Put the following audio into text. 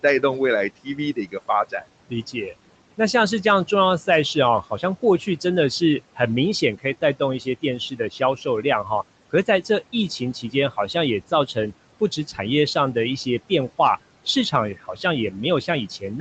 带动未来 TV 的一个发展，理解。那像是这样重要赛事啊，好像过去真的是很明显可以带动一些电视的销售量哈。可是在这疫情期间，好像也造成不止产业上的一些变化，市场好像也没有像以前